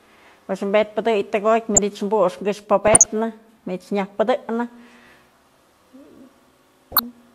koch pedpëdëy tokotyë manich buxkë këx bapetnë manytë nyaj pëdët'në.